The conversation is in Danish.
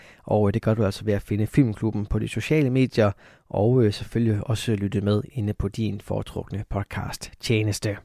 og øh, det gør du altså ved at finde Filmklubben på de sociale medier, og selvfølgelig også lytte med inde på din foretrukne podcast tjeneste.